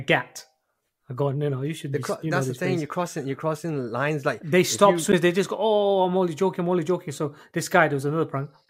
gat, a gun, you know, you should. Be, cro- you that's the thing. You're crossing. You're crossing lines like they stop you... soon as they just go. Oh, I'm only joking. I'm only joking. So this guy does another prank